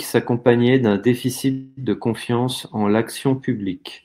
s’accompagnait d’un déficit de confiance en l’action publique.